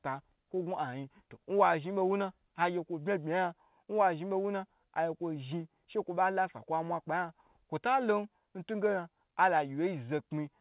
ata kwo n gwa ayin, n wa zhin bo nwuna bye bye yia nwa zhin bo n wuna agye kwo la sa la agye kwo la sa kwa mwa kpaynga kwo ta lon n tugena alagyi wye yi zo kpni